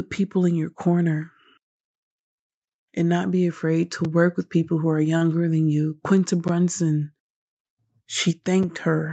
people in your corner and not be afraid to work with people who are younger than you. Quinta Brunson, she thanked her.